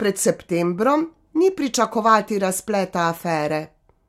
Pred septembrom ni pričakovati razpleta afere.